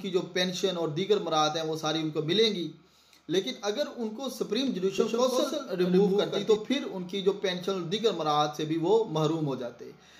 जो पेंशन और दीगर मराहत हैं वो सारी उनको मिलेंगी लेकिन अगर उनको सुप्रीम जुडिशल कौंसिल रिमूव करती तो फिर उनकी जो पेंशन और दीगर मराहत से भी वो महरूम हो जाते